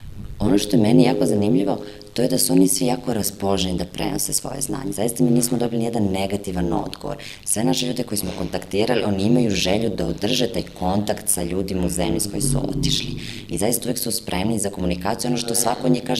Ono što je meni jako zanimljivo, to je da su oni svi jako raspoloženi da prenose svoje znanje. Zaista mi nismo dobili nijedan negativan odgovor. Sve naše ljude koji smo kontaktirali, oni imaju želju da održe taj kontakt sa ljudima u zemlji s koji su otišli. I zaista uvijek su spremni za komunikaciju, ono što svako od njih kaže,